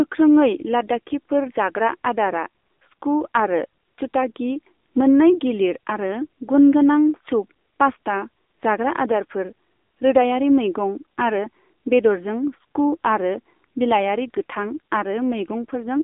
गोख्रोङै लाद्दाखीफोर जाग्रा आदारआ स्कू आरो चुटागी, मोन्नै गिलिर आरो गुन गोनां सुप पास्ता, जाग्रा आदारफोर, रोदायारि मैगं आरो बेदरजों स्कु आरो बिलायारि गोथां आरो मैगंफोरजों